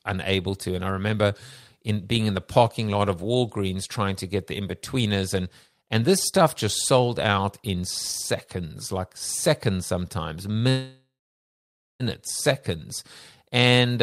unable to. And I remember in being in the parking lot of Walgreens trying to get the Inbetweeners and and this stuff just sold out in seconds, like seconds sometimes, minutes, seconds. And,